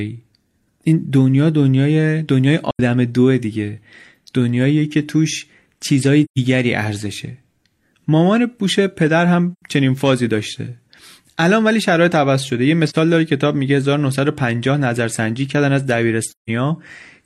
ای این دنیا دنیای دنیای آدم دو دیگه دنیایی که توش چیزای دیگری ارزشه مامان بوشه پدر هم چنین فازی داشته الان ولی شرایط عوض شده یه مثال داره کتاب میگه 1950 نظرسنجی کردن از دبیرستانیا